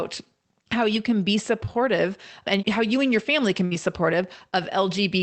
how you can be supportive and how you and your family can be supportive of